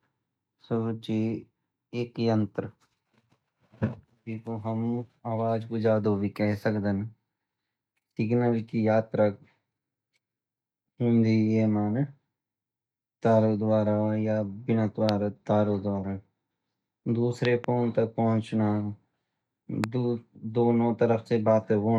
सूचि एक यंत्र येकु हम आवाज का जादू बी ही कहे सक्दैन सिग्नल की यात्रा हुंदी येमा तारो द्वारा या बिना तारो द्वारा दूसरे फ़ोन तक पहोचना दोनों तरफ साई बाटे होण